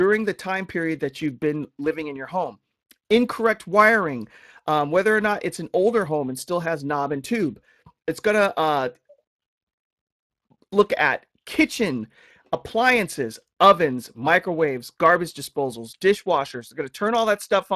during the time period that you've been living in your home. Incorrect wiring, um, whether or not it's an older home and still has knob and tube. It's going to uh, look at kitchen appliances, ovens, microwaves, garbage disposals, dishwashers. They're going to turn all that stuff